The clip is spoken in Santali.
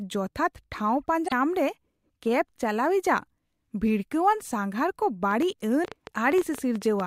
ᱡᱚᱛᱷᱟᱛ ᱴᱷᱟᱶ ᱯᱟᱸᱡᱟ ᱧᱟᱢ ᱨᱮ ᱠᱮᱹᱵ ᱪᱟᱞᱟᱣᱤᱡᱟᱜ ᱵᱷᱤᱲᱠᱟᱹᱣᱟᱱ ᱥᱟᱸᱜᱷᱟᱨ ᱠᱚ ᱵᱟᱹᱲᱤᱡᱽᱼᱟᱱ ᱟᱹᱲᱤᱥᱮ ᱥᱤᱨᱡᱟᱹᱣᱟ